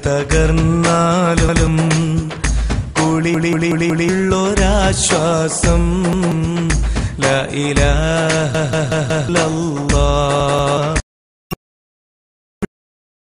തകർന്നാലും കുളിരുള്ള ആശ്വാസം ലഇലാഹ ഇല്ലല്ലാഹ്